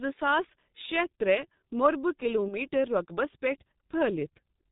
زٕ ساس شیٚتھ ترٛے مربعہ کلومیٹر رۄقبس پٮ۪ٹھ پھٲلِتھ ۔